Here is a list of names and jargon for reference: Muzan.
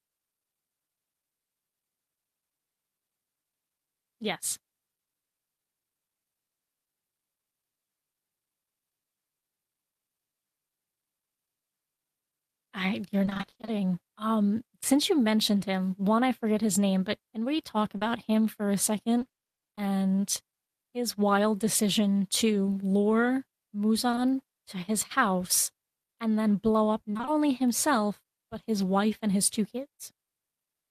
yes, I. You're not kidding. Um, since you mentioned him, one I forget his name, but can we talk about him for a second and his wild decision to lure Muzan to his house and then blow up not only himself but his wife and his two kids?